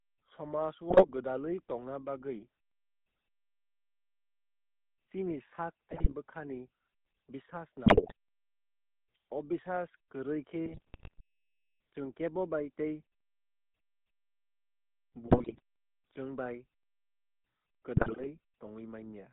Somaj o gwdalwui tongna bagwui chini saak tei bwkha ni biswas nango. O biswas kwrwui khe chwng kebobai tei bui chwng bai gwdalwui tongwui manya.